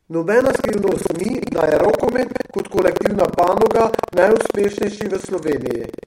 Nobena skrivnost ni, da je rokomet kot kolektivna panoga najuspešnejši v Sloveniji.